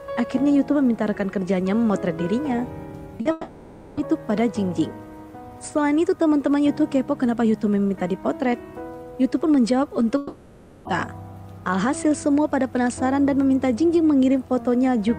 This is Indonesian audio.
Akhirnya Yutu meminta rekan kerjanya memotret dirinya. Dia itu pada Jingjing. Selain itu teman-teman Yutu kepo kenapa Yutu meminta dipotret. Yutu pun menjawab untuk buta. Alhasil semua pada penasaran dan meminta Jingjing mengirim fotonya juga